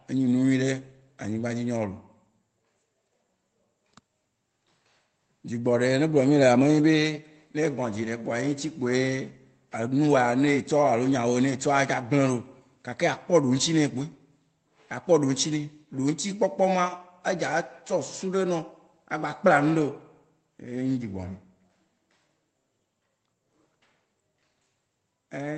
enyi nu nyuiɖe le anyigba dzi nyo loo. Dzi gbɔ̃ ɖɛ yine gblɔm mielea, me nye be ne egbɔ dzi ɖɛ kpoa ye ŋutsi kpo ye enu wòa ne etsɔ alo nya wò ne etsɔa, dza gble yeo. Kake a kpɔ ɖo ŋuti nae kpoe. Akpɔ ɖo ŋuti ne. Ɖo ŋuti kpɔkpɔ ma, edza atsɔ susu ɖe na wò, a gba a kpla nuɖe wò. Eye nyi dzi gbɔ̃ ɖɛ.